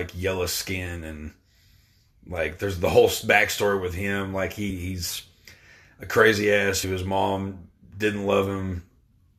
like yellow skin and like there's the whole backstory with him. Like he he's a crazy ass who his mom didn't love him,